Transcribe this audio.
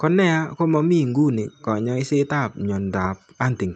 Ko neya, ko momi ng'uni kaany'ayseetap mnyandoap Huntington